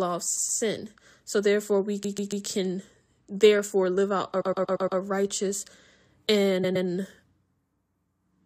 law of sin. So therefore we can therefore live out a righteous and